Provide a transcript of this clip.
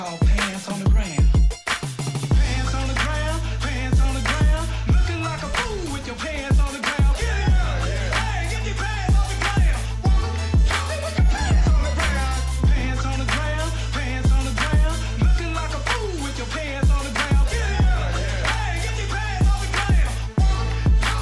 called Pants on the Ground.